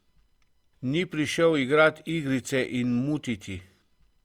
Ni prišel igrat igrice in mutiti.